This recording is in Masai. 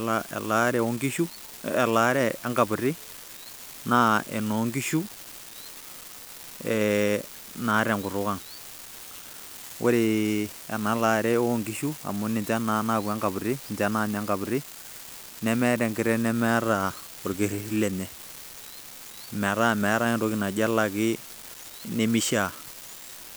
elaare onkishu, elaare enkaputi, naa enoo nkishu eh naa tenkutuk ang'. Ore enalaare onkishu amu ninche naaku enkaputi, ninche nanya enkaputi, nemeeta enkiteng' nemeeta orkerrerri lenye. Metaa meetae entoki naji elaki nimishaa.